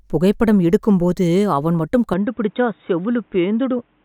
புகைப்படம் எடுக்கும் போது அவன் மட்டும் கண்டு பிடிச்சா செவுலு பேந்துடும்